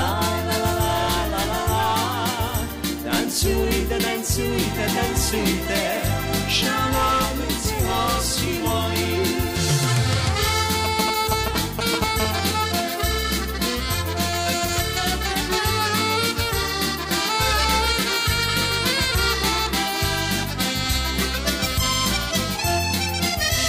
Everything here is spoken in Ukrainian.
Tansujte, tansujte, tansujte